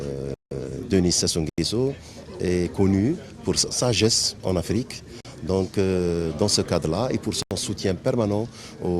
Denis Sassou Nguesso est connu pour sa sagesse en Afrique, donc euh, dans ce cadre-là, et pour son soutien permanent